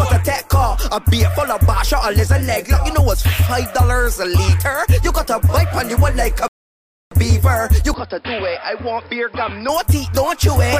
got a tech car, a beer full of bar shot, a lizard leg lock. You know it's five dollars a liter. You got a bite on you one like a beaver. You got to do it. I want beer gum, no teeth, don't chew it.